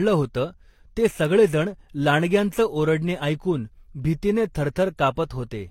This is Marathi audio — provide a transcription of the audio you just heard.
होतं, ते सगळेजण लांडग्यांच ओरडणे ऐकून भीतीने थरथर कापत होते.